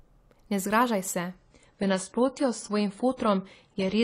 Ne zgražaj se, v nasprotju s tvojim fotrom, je